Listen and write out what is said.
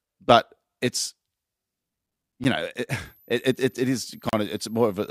But it's you know, it, it, it is kind of it's more of a,